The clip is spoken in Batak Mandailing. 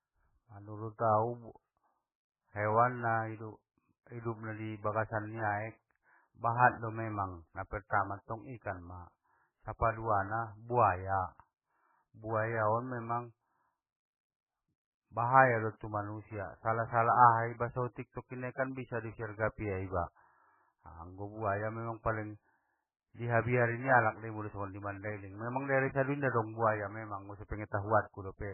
Manurut au, hewan na hidup- hidupna i bagasan ni aek, bahat do memang napertama tong ikan ma, sapaduana buaya, buayaon memang, bahaya do tu manusia, sala sala aha iba sotik tokkinnai kan bisa do isergapna iba, anggo buaya memang paling, dihabiari nialak dei mula songon di mandailing memang i daerah i sadun inda dong buaya memang nggon sepengetahuanku dope!.